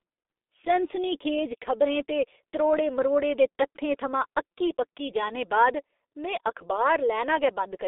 सनसनीखेज खबरें ते त्रोड़े मरोड़े दे तत्थें थमां अक्की पक्की जाने बाद में अखबार लैना गै बंद